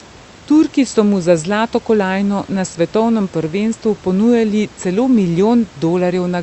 Turki so mu za zlato kolajno na svetovnem prvenstvu ponujali celo milijon dolarjev